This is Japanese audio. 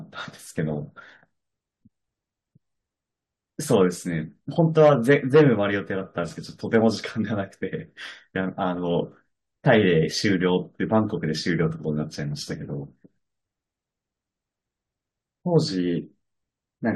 ったんですけど、そうですね。本当はぜ全部回る予定だったんですけど、ちょっととても時間がなくて、いやあの、タイで終了って、バンコクで終了ってことになっちゃいましたけど、当時、なん